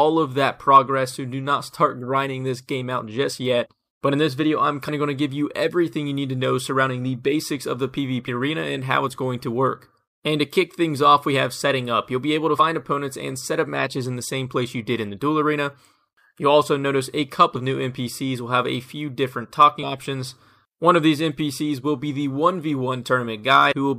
all of that progress, so do not start grinding this game out just yet. But in this video, I'm kind of going to give you everything you need to know surrounding the basics of the PvP arena and how it's going to work. And to kick things off, we have setting up. You'll be able to find opponents and set up matches in the same place you did in the duel arena. You'll also notice a couple of new NPCs will have a few different talking options. One of these NPCs will be the 1v1 tournament guide, who will